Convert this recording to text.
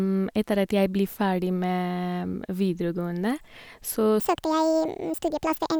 Etter at jeg bli ferdig med videregående, så søkte jeg studieplass ved